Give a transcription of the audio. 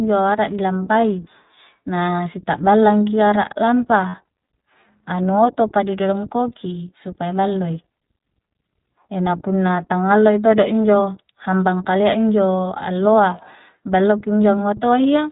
injo arak ni lampai na si ta'ballang ki arak lampa anu oto pa di dongkoki supaya ballo i, na punna tang alloi todo injo hambang kalia injo alloa balloki injo ngotoa iya